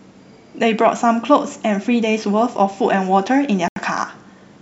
they brought some clothes and three days' worth of food and water in their car